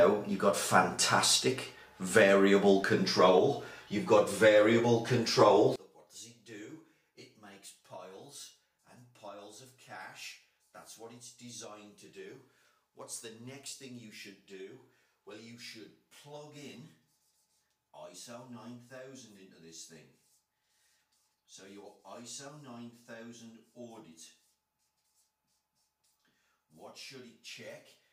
you've got fantastic variable control You've got variable control, that what does it do? It makes piles and piles of cash. That's what it's designed to do. What's the next thing you should do? Well, you should plug in ISO 9000 into this thing. So your ISO 9000 audit. What should it check?